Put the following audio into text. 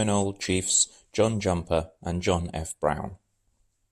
Seminole Chiefs John Jumper and John F. Brown.